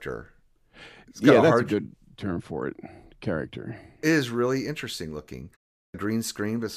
yeah, that's hard... a good term for it. Character it is really interesting looking. It's green screen, but